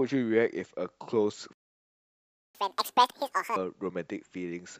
would you react if a close friend express his or her romantic feeling